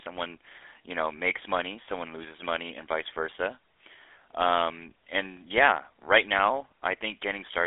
someone, you know, makes money, someone loses money, and vice versa. Um, and yeah, right now, I think getting started